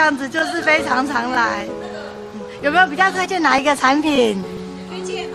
样子，就是非常常来。有没有比较推荐哪一个产品？推荐